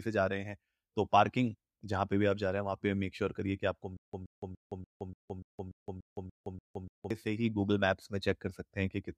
से जा रहे हैं तो पार्किंग जहाँ पे भी आप जा रहे हैं वहाँ पे मेक श्योर करिए कि आपको मिल से ही गूगल मैप्स में चेक कर सकते हैं कि कितना